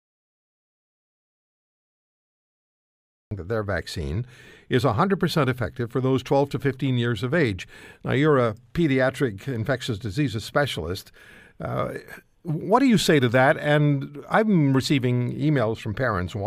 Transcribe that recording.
today that their vaccine is 100% effective for those 12 to 15 years of age. Now, you're a pediatric infectious diseases specialist. Uh, what do you say to that? And I'm receiving emails from parents